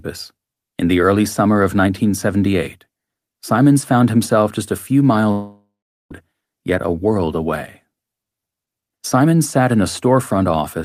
campus, in the early summer of 1978, Simons found himself just a few miles yet a world away. Simons sat in a storefront office